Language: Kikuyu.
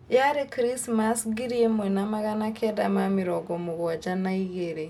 yaarĩ Krismasi ngiri ĩmwe na magana kenda na mĩrongo mũgwanja na igĩrĩ